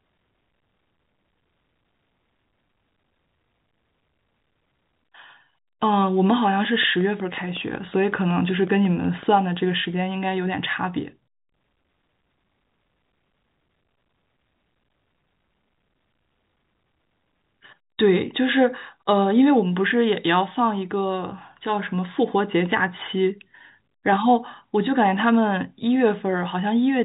嗯，我们好像是十月份开学，所以可能就是跟你们算的这个时间应该有点差别。对，就是呃，因为我们不是也也要放一个叫什么复活节假期，然后我就感觉他们一月份儿好像一月